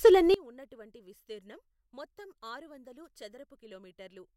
సరస్సులన్నీ ఉన్నటువంటి విస్తీర్ణం మొత్తం ఆరు వందలు చదరపు కిలోమీటర్లు.